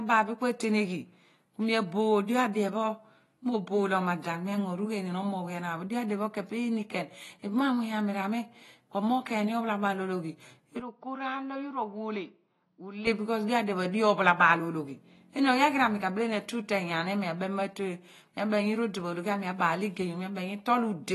ku atenghi ku mi abol dio pha diepho mi mobol omadan mi ango rughuenian omoghawe enaan pho dio pha dien pho khen pe eeni khen ibem anmuuny ami ra mi ko mogh khen ni ophalabal ologhi yoor oko raar lo yoor ro wa oleh oleh b/kos dio pha diphe pho adio ophalabal ologhi eeni oyaghiri ami ka bileni atu uteenya ni imi aben mo tue mi aben nyi rodon pho ologhi ami abal igey mi abem nyi tol ude